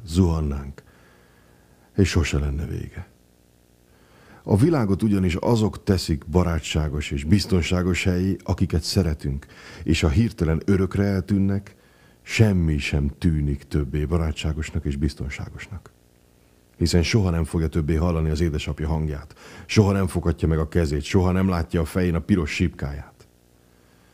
zuhannánk, és sose lenne vége. A világot ugyanis azok teszik barátságos és biztonságos helyi, akiket szeretünk, és a hirtelen örökre eltűnnek, semmi sem tűnik többé barátságosnak és biztonságosnak hiszen soha nem fogja többé hallani az édesapja hangját, soha nem foghatja meg a kezét, soha nem látja a fején a piros sípkáját.